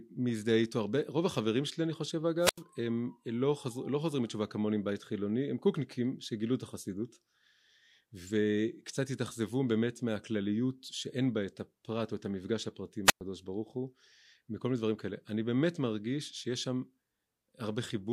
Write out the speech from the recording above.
מזדהה איתו הרבה רוב החברים שלי אני חושב אגב הם לא, חזר, לא חוזרים בתשובה כמוני מבית חילוני הם קוקניקים שגילו את החסידות וקצת התאכזבו באמת מהכלליות שאין בה את הפרט או את המפגש הפרטי מהקדוש ברוך הוא מכל מיני דברים כאלה אני באמת מרגיש שיש שם הרבה חיבור